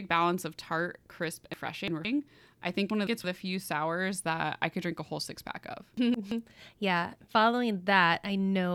balance of tart, crisp, and refreshing. I think it's one of the few sours that I could drink a whole six pack of. yeah. Following that, I know